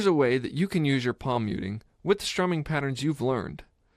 a way that you can use your palm muting with the strumming patterns you've learned.